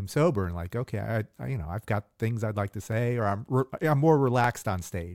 sober and like, okay, I, I you know, I've got things I'd like to say, or I'm, re- I'm more relaxed on stage.